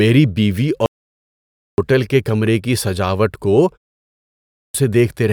میری بیوی اور ہوٹل کے کمرے کی سجاوٹ کو سے دیکھتے